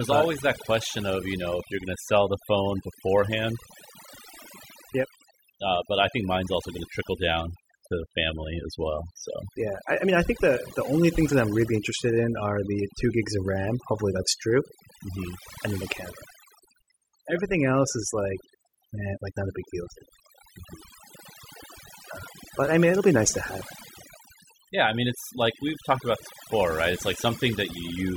but, always that question of, you know, if you're going to sell the phone beforehand. Yep. Uh, but I think mine's also going to trickle down to family as well. So yeah, I, I, mean, I think the the only things that I'm really interested in are the two gigs of RAM. Hopefully, that's true. Mm-hmm. And then the camera. Yeah. Everything else is like, man, like not a big deal to me. Mm-hmm. Um, but I mean, it'll be nice to have. Yeah, I mean, it's like we've talked about this before, right? It's like something that you use